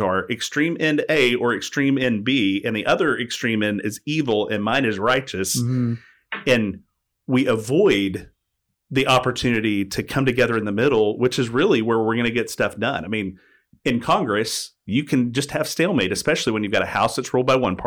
are extreme end A or extreme end B, and the other extreme end is evil and mine is righteous. Mm-hmm. And we avoid the opportunity to come together in the middle, which is really where we're going to get stuff done. I mean, in Congress, you can just have stalemate, especially when you've got a House that's ruled by one